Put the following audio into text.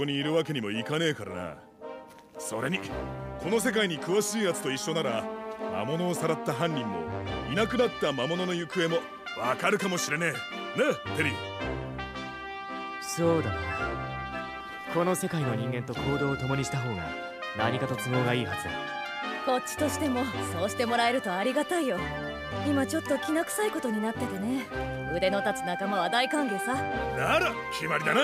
にいるわけにもいかねえからなそれにこの世界に詳しいやつと一緒なら魔物をさらった犯人もいなくなった魔物の行方もわかるかもしれねえなテリーそうだなこの世界の人間と行動を共にした方が何かと都合がいいはずだこっちとしてもそうしてもらえるとありがたいよ今ちょっときな臭いことになっててね腕の立つ仲間は大歓迎さなら決まりだ